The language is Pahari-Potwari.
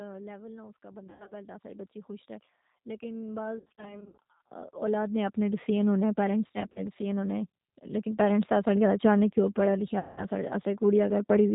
لیول نا اس کا بندہ لبل دا تہ اساڑی بچی خوش رہ۔ لیکن بعض ٹائم اولاد نے اپنے ڈیسین ہونے۔ پیرنٹس نے اپنے ڈیسین ہونے۔ لیکن پیرنٹس اساڑے آپ چاہنے کہ او پڑھیا لکھیا اساڑی کوڑی اگر پڑھی وی